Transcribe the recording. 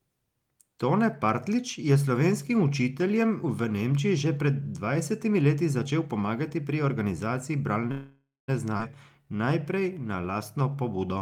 Tone Partljič je slovenskim učiteljem v Nemčiji že pred dvajsetimi leti začel pomagati pri organizaciji bralne značke, najprej na lastno pobudo.